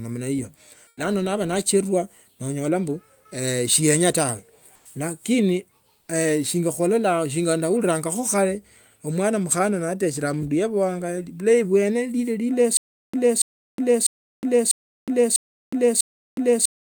namna hiyo bulano naba nacherera noonyola mbu siyenyatawe lakini shiganaurilakho khale omwana mkhana natekbile yehoyanga bulayi bwene lile lileso